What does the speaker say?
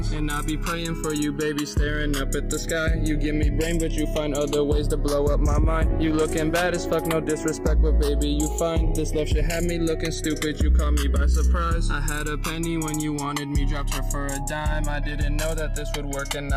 And I'd be praying for you, baby, staring up at the sky. You give me brain, but you find other ways to blow up my mind. You looking bad as fuck, no disrespect, but baby, you fine. This love should have me looking stupid, you caught me by surprise. I had a penny when you wanted me, dropped her for a dime. I didn't know that this would work, and